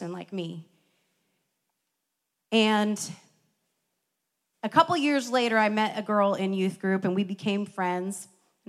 like me. And a couple years later, I met a girl in youth group, and we became friends. And